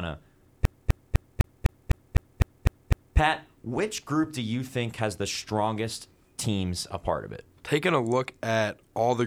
Pat, which group do you think has the strongest teams a part of it? Taking a look at all the